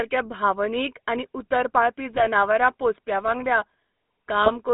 सारक्या भावनीक आनी उतर पाळपी जनावरां पोसप्यांवांगडा काम